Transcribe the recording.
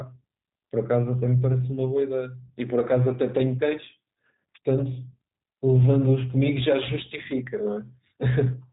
Por acaso até me parece uma boa ideia. E por acaso até tenho cães, portanto, levando-os comigo já justifica, não